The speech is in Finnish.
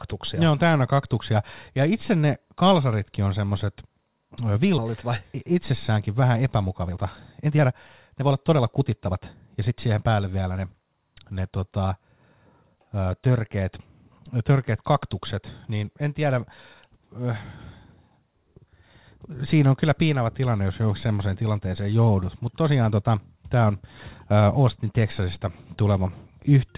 kaktuksia. Ne on täynnä kaktuksia. Ja itse ne kalsaritkin on semmoiset villaiset. Simpson-mallit vai? Itsessäänkin vähän epämukavilta. En tiedä, ne voi olla todella kutittavat. Ja sitten siihen päälle vielä ne, ne tota, törkeät, törkeät kaktukset. Niin en tiedä, siinä on kyllä piinava tilanne, jos semmoiseen tilanteeseen joudut. Mutta tosiaan tota, Tämä on Austin, Texasista tuleva yhtyö.